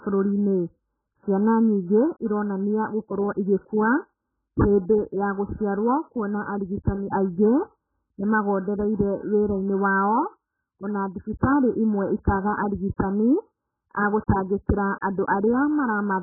bũrũri-inĩ. Ciana nyingĩ ironania gũkorwo igĩkua hĩndĩ ya gũciarwo, kwona arigitani aingĩ nĩmagondereire wĩra-inĩ wao, ona thibitarĩ imwe ikaga arigitani a gutangĩkĩra andũ arĩa maramatha